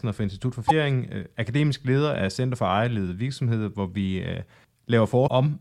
og for Institut for Finansiering øh, akademisk leder af Center for Ejerledede Virksomheder, hvor vi øh, laver forskning om